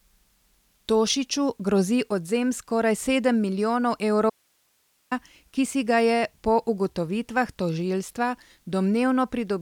Tošiču grozi odvzem skoraj sedem milijonov evrov ki si ga je po ugotovitvah tožilstva domnevno pridobil